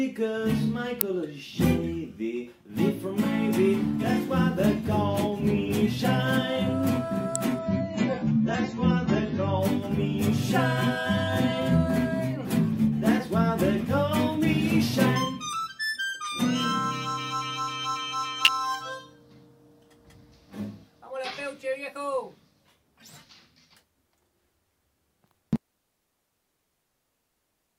because my color is shady. different maybe, that's why the me Shine. That's why they call me Shine. I wanna build Peuche, viejo.